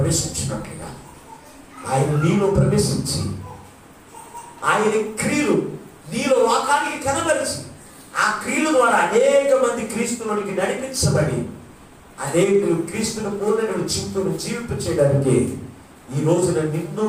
ప్రవేశించినట్లుగా ఆయన నీలో ప్రవేశించి ఆయన క్రియలు నీలో లోకానికి కనబరిచి ఆ క్రియల ద్వారా అనేక మంది క్రీస్తులకి నడిపించబడి అనేకులు పూర్ణ పూర్ణమైన జీవితంలో చేయడానికి ఈ రోజున నిన్ను